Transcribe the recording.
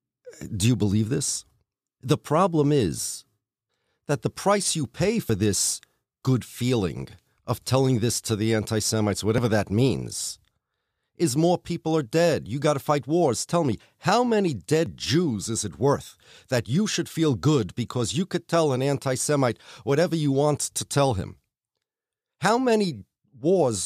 Do you believe this? The problem is that the price you pay for this good feeling of telling this to the anti Semites, whatever that means, is more people are dead. You got to fight wars. Tell me, how many dead Jews is it worth that you should feel good because you could tell an anti Semite whatever you want to tell him? How many wars